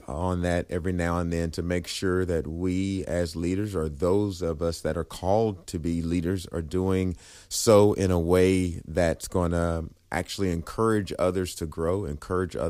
on that every now and then to make sure that we as leaders or those of us that are called to be leaders are doing so in a way that's going to actually encourage others to grow, encourage